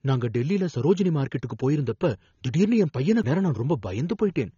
நாங்க டெல்லில சரோஜினி மார்க்கெட்டுக்கு போயிருந்தப்ப திடீர்னு என் பையன நேரம் நான் ரொம்ப பயந்து போயிட்டேன்.